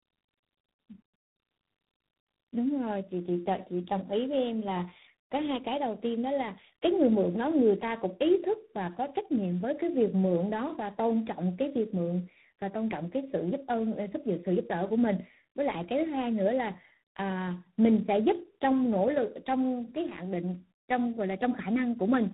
Đúng rồi, chị chị đo- chị đồng ý với em là cái hai cái đầu tiên đó là cái người mượn đó người ta cũng ý thức và có trách nhiệm với cái việc mượn đó và tôn trọng cái việc mượn và tôn trọng cái sự giúp ơn ờ, giúp sự sự giúp đỡ của mình. Với lại cái thứ hai nữa là à, mình sẽ giúp trong nỗ lực trong cái hạn định trong gọi là trong khả năng của mình